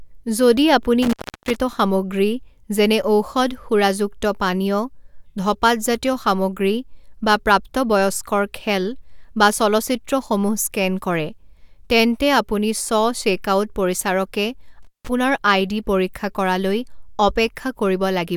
যদি আপুনি সামগ্ৰী যেনে ঔষধ সুৰাযুক্ত পানীয় ধঁপাতজাতীয় সামগ্ৰী বা প্ৰাপ্তবয়স্কৰ খেল বা চলচ্চিত্ৰসমূহ স্কেন কৰে তেন্তে আপুনি স্ব চেকআউট পৰিচাৰকে আপোনাৰ আইডি পৰীক্ষা কৰালৈ অপেক্ষা কৰিব লাগিব।